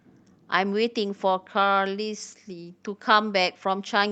I'm waiting for Carlisle to come back from Changi